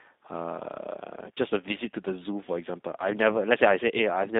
uh just a visit to the zoo for example I've never let's say I said eh I've